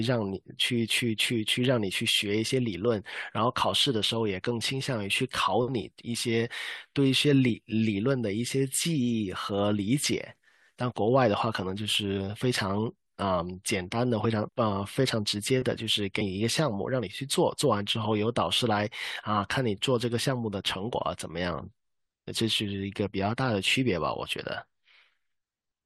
让你去去去去让你去学一些理论，然后考试的时候也更倾向于去考你一些对一些理理论的一些记忆和理解。但国外的话，可能就是非常嗯简单的，非常呃非常直接的，就是给你一个项目让你去做，做完之后由导师来啊看你做这个项目的成果啊怎么样，这是一个比较大的区别吧，我觉得。